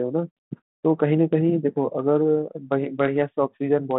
हो ना तो कहीं ना कहीं देखो अगर बढ़ि- बढ़िया से ऑक्सीजन बॉडी